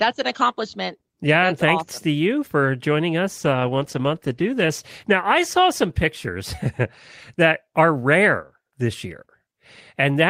That's an accomplishment. Yeah, That's and thanks awesome. to you for joining us uh, once a month to do this. Now, I saw some pictures that are rare this year, and that